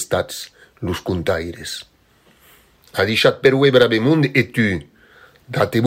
temestats los contaires a deixat perèbra bemonde e tu date